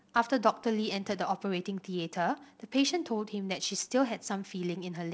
after Doctor Lee entered the operating theatre the patient told him that she still had some feeling in her